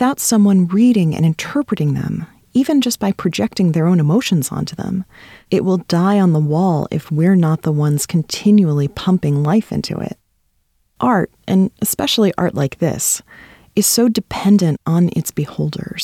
without someone reading and interpreting them, even just by projecting their own emotions onto them, it will die on the wall if we're not the ones continually pumping life into it. Art, and especially art like this, is so dependent on its beholders.